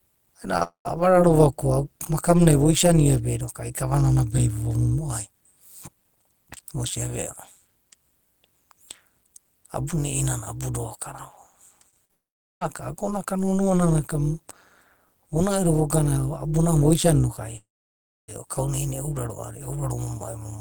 I’inana avararo vva ko sibomu vogana maka munai vosia. a’anana viva momoai. vosia, abuna i’inana abu dokana. naka nonoa vo naedo vogana abuna a’anana voisana noku kauni’inana e’euraro momoai